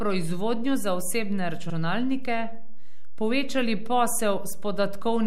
proizvodnjo za osebne računalnike, povečali posel s podatkovnimi